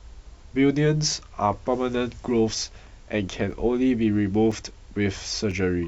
bunions are permanent growths and can only be removed with surgery